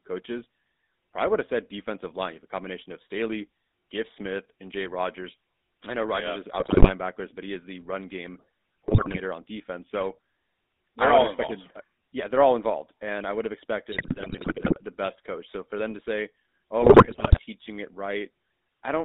coaches, probably would have said defensive line. You have a combination of Staley, Giff Smith, and Jay Rodgers. I know Rodgers yeah. is outside linebackers, but he is the run game coordinator on defense. So they're I all expected. Involved. Yeah, they're all involved. And I would have expected them to be the, the best coach. So for them to say, oh, we're just not teaching it right. I don't